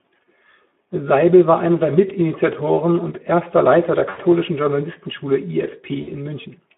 Seibel war einer der Mitinitiatoren und erster Leiter der Katholischen Journalistenschule "ifp" in München.